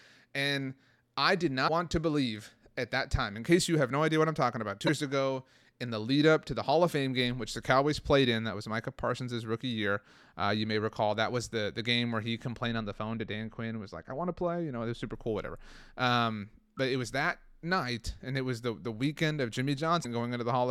and I did not want to believe at that time. In case you have no idea what I'm talking about, two years ago, in the lead up to the Hall of Fame game, which the Cowboys played in. That was Micah Parsons' rookie year. Uh, you may recall that was the the game where he complained on the phone to Dan Quinn, was like, "I want to play," you know, it was super cool, whatever. Um, but it was that night, and it was the the weekend of Jimmy Johnson going into the Hall